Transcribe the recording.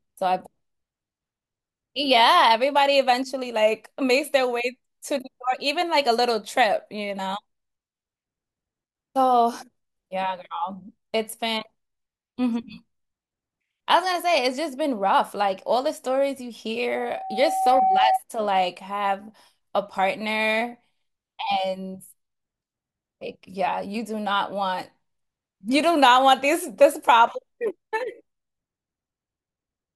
so I've Yeah, everybody eventually like makes their way to New York, even like a little trip, you know? So, yeah, girl, it's been, Mhm. I was gonna say, it's just been rough. Like all the stories you hear, you're so blessed to like have a partner and like, yeah, you do not want, you do not want this, this problem.